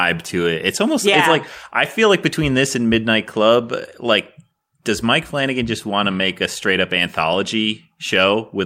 to it. It's almost yeah. it's like I feel like between this and Midnight Club like does Mike Flanagan just want to make a straight up anthology show with